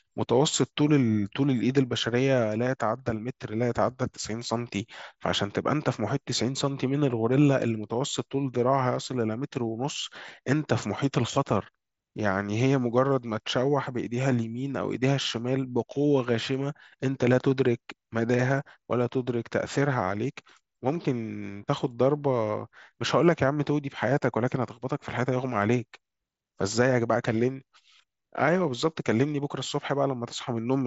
متوسط طول ال... طول الايد البشريه لا يتعدى المتر لا يتعدى 90 سنتي فعشان تبقى انت في محيط 90 سنتي من الغوريلا اللي متوسط طول ذراعها يصل الى متر ونص انت في محيط الخطر يعني هي مجرد ما تشوح بإيديها اليمين أو إيديها الشمال بقوة غاشمة أنت لا تدرك مداها ولا تدرك تأثيرها عليك ممكن تاخد ضربة مش هقول لك يا عم تودي بحياتك ولكن هتخبطك في الحياة يغمى عليك فازيك بقى كلمني ايوه بالظبط كلمني بكرة الصبح بقى لما تصحى من النوم